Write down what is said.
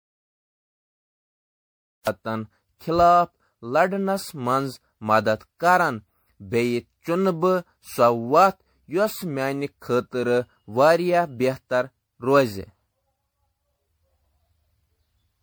حِفاظتس منٛز مدتھ کرِ۔